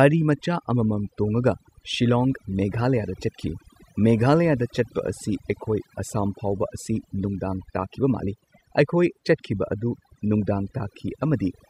ꯃꯆꯥ ꯑꯃꯃꯝ ꯇꯣꯡꯉꯒ ꯁꯤꯜꯂꯣꯡ ꯃꯦꯘꯥꯂꯌꯥꯗ ꯆꯠꯈꯤ꯫ ꯃꯦꯘꯥꯂꯌꯥꯗ ꯆꯠꯄ ꯑꯁꯤ ꯑꯩꯈꯣꯏ ꯑꯁꯥꯝ ꯐꯥꯎꯕ ꯑꯁꯤ ꯅꯨꯡꯗꯥꯡ ꯇꯥꯈꯤꯕ ꯃꯥꯜꯂꯤ꯫ ꯑꯩꯈꯣꯏ ꯆꯠꯈꯤꯕ ꯑꯗꯨ ꯅꯨꯡꯗꯥꯡ ꯇꯥꯈꯤ ꯑꯃꯗꯤ